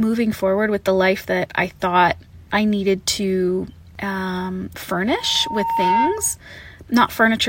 moving forward with the life that I thought I needed to um, furnish with things. Not furniture